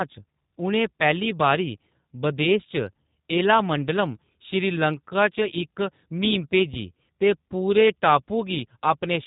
च, उʼनें पैह्‌ली बारी बदेस च एलामंडलम, श्रीलंका च इक म्हीम भेजी ते पूरे टापू गी अपने